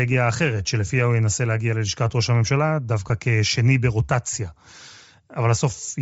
אחרת, שלפיה הוא ינסה להגיע ללשכת ראש הממשלה דווקא כשני ברוטציה. אבל הסוף